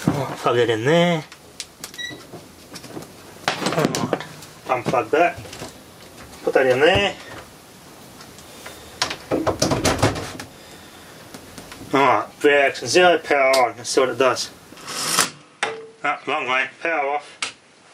Plug it in there. Alright, unplug that. Put that in there. Alright, variac zero power on. Let's see what it does. That's wrong way. Power off.